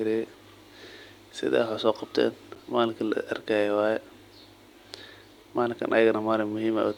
wax usoqabte iyaganaa muhiim